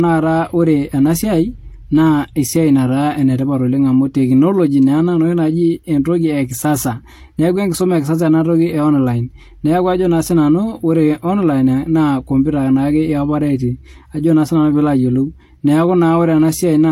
tenakata ore ena siai naa esiai etipat oleng amu teknologi naa ena enoshi naji entoki ekisasa .Neeku enkisuma enatoki eonline ,neeku kajo naa siiananu ore onlina naa komputa naake iyopare ajo siiananu pee ilo ayiolou. Neeku naa ore enasiai